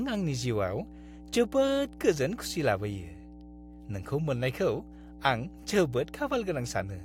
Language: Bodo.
आंनि जिउआव जोबोद गोजोन खुसि लाबोयो। नोंखौ मोननायखौ आं जोबोद खाफालगोनां सानो।